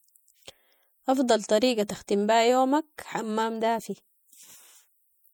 افضل طريقة تختم بيها يومك، حمام دافي.